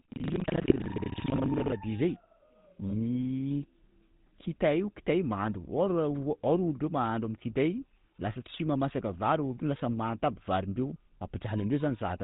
io zao plaste- de diso manorana be zay kitay io, kitay io mando, ôro- ôro olo reo mahandro amin'ny kitay; lasa tsy mamasaka vary olo reo, lasa manta aby varin-dreo! mampijaly andreo zany zaka